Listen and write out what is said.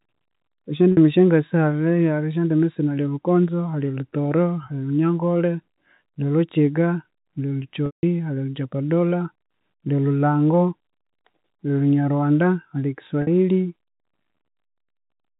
Esyandimi syangasi hali esyandimi sinu hali olhukonzo, hali olhutoro, hali olhunyankole, nolhukyiga, nolhukyoli, hali olhujapadhola, nalhulango, nolhunyarwanda, hali e kiswahili